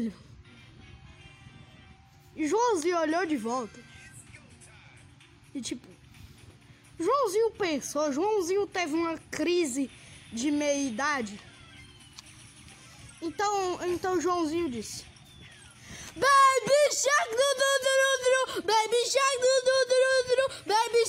Joãozinho olhou de volta. E tipo, Joãozinho pensou, Joãozinho teve uma crise de meia-idade. Então, então Joãozinho disse: Baby Shark do Baby Shark do do, Baby